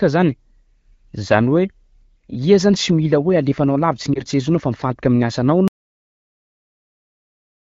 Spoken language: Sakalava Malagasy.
zany, zany hoe iha zany tsy mila hoe alefanao lavitsy gny eritseritrinao fa mifantoky amin'ny asanao laha